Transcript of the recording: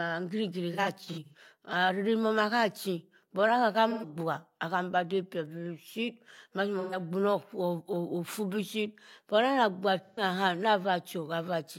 Ndidri ha chi ari ri mo mah ha chi bat aha ha bua ahamba deb piee bi shi mazimy oyagbin oh fu bishi koh ani abua aham nah cho haka chi